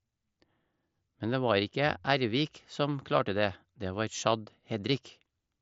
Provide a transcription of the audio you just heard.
Men det var ikke Ervik som klarte det , det var Chad Hedrick.